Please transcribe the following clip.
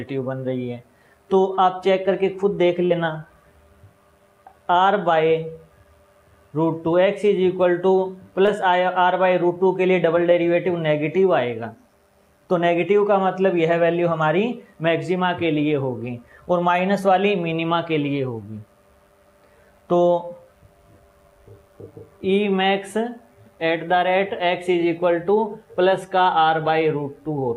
positive बन रही है तो आप चेक करके खुद देख लेना R by root two X is equal to plus I R by root two के लिए डबल डेरिवेटिव नेगेटिव आएगा तो नेगेटिव का मतलब यह वैल्यू हमारी मैक्सिमा के लिए होगी और माइनस वाली मिनिमा के लिए होगी तो E max at the rate X is equal to plus का आर बाई रूट टू होता